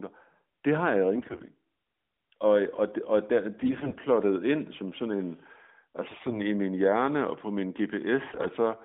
Det har jeg i Ringkøbing. Og, og, og der, de er sådan plottet ind som sådan en, altså sådan i min hjerne og på min GPS, altså